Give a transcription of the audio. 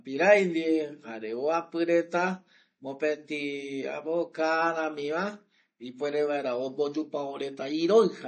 apiraindie jare uapi reta mopeti boka rami va ipuere vaera omoyupavo reta iroi jaereta